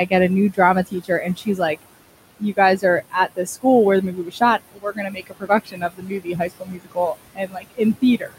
get a new drama teacher, and she's like you guys are at this school where the movie was shot. We're gonna make a production of the movie High School Musical and like in theater.